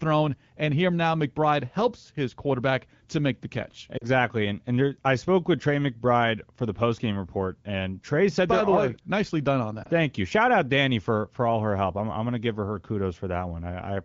and here now McBride helps his quarterback to make the catch. Exactly, and and there, I spoke with Trey McBride for the post game report, and Trey said, by the are, way, nicely done on that. Thank you. Shout out Danny for for all her help. I'm I'm gonna give her her kudos for that one. I, I